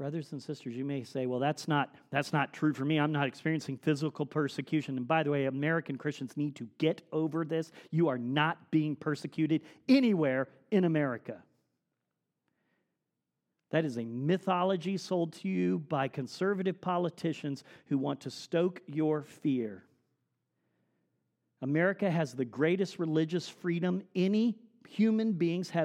Brothers and sisters, you may say, well, that's not, that's not true for me. I'm not experiencing physical persecution. And by the way, American Christians need to get over this. You are not being persecuted anywhere in America. That is a mythology sold to you by conservative politicians who want to stoke your fear. America has the greatest religious freedom any human beings have